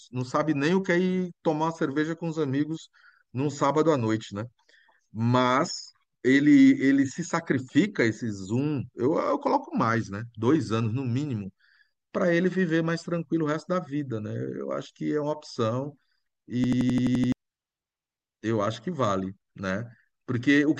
não sabe nem o que é ir tomar uma cerveja com os amigos num sábado à noite, né? Mas ele, ele se sacrifica, esses um, eu, eu coloco mais, né? Dois anos no mínimo, para ele viver mais tranquilo o resto da vida, né? Eu acho que é uma opção. E eu acho que vale, né? Porque o que